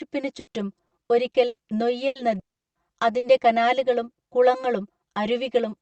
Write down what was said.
ചുറ്റും ഒരിക്കൽ നൊയ്യൽ നദിയും അതിന്‍റെ കനാലുകളും കുളങ്ങളും അരുവികളും